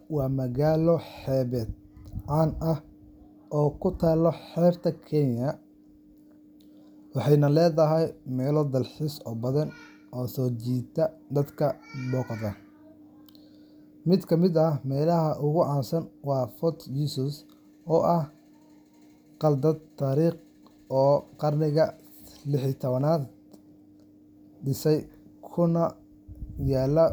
waa magaalo xeebeed caan ah oo ku taalla xeebta Kenya, waxayna leedahay meelo dalxiis oo badan oo soo jiita dadka booqda. Mid ka mid ah meelaha ugu caansan waa Fort Jesus, oo ah qalcad taariikhi ah oo qarnigii lix iyo tobanaad la dhisay, kuna yaal